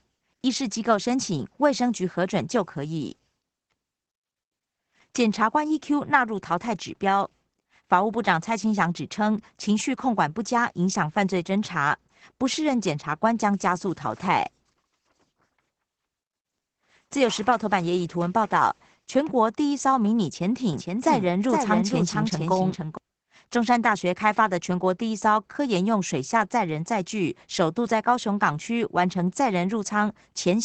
医是机构申请卫生局核准就可以。检察官 e Q 纳入淘汰指标，法务部长蔡清祥指称情绪控管不佳影响犯罪侦查，不适任检察官将加速淘汰。自由时报头版也以图文报道，全国第一艘迷你潜艇载人入舱前行成功。中山大学开发的全国第一艘科研用水下载人载具，首度在高雄港区完成载人入舱、潜